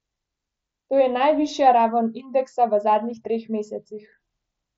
To je najvišja raven indeksa v zadnjih treh mesecih.